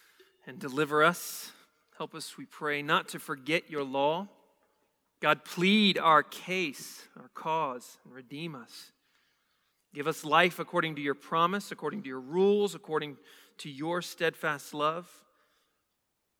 and deliver us. Help us, we pray, not to forget your law. God, plead our case, our cause, and redeem us. Give us life according to your promise, according to your rules, according to your steadfast love.